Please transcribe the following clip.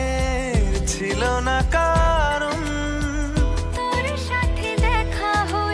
ছিল না কারণ